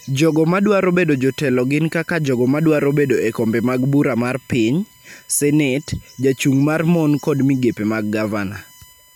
Jogo ma dwaro bedo jotelo gin kaka jogo ma dwaro bedo e kombe mag bura mar piny, Senet, Jachung' mar mon kod migepe mag gavana.